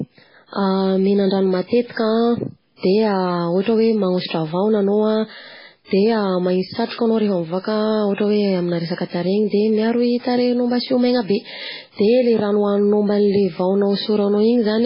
mihinan-drano matetika de ohatra hoe magnosotra vahona anao an, de manisy satroka anao rehefa mivoaka ohatra hoe: aminà resaka tarehy iny de miaro i tarehinao iny mba sy ho maina be, de le rano hoaninao mbany le vahona hosoranao iny zany